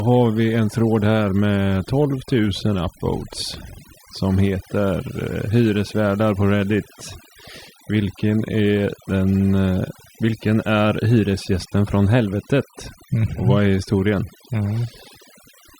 har vi en tråd här med 12 000 upvotes. Som heter eh, Hyresvärdar på Reddit. Vilken är den... Eh, vilken är hyresgästen från helvetet? Och mhm. vad är historien? Mm.